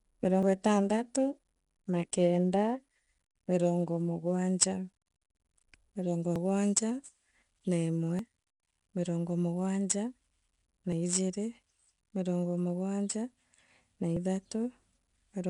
mirongo itanthatu na kenda, mirongo mugwanja, mirongo mugwanja neemwe, mirongo mugwanja na ijiri. mirongo mugwanja na ithatu.